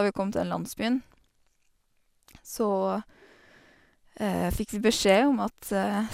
vi kom til den landsbyen så fikk vi beskjed om at